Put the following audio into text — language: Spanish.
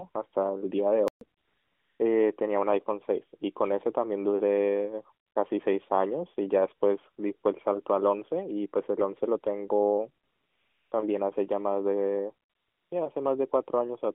hasta el día de hoy, eh, tenía un iPhone seis y con ese también duré casi seis años y ya después di fue el salto al 11 y pues el 11 lo tengo también hace ya más de, sí, hace más de cuatro años